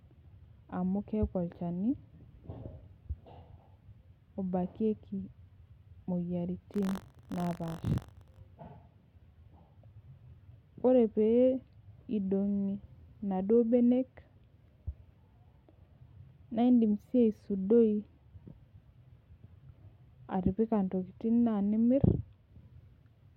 amu keaku olchani obakieki moyiaritin napaasha ore pidongi naduo benek naindim aisudoi atipika ntokitin na nimir